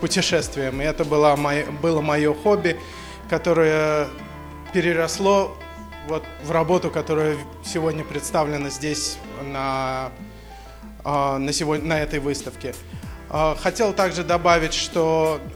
путешествиям. И это было мое, было мое хобби, которое переросло вот в работу, которая сегодня представлена здесь на, а, на, сегодня, на этой выставке. А, хотел также добавить, что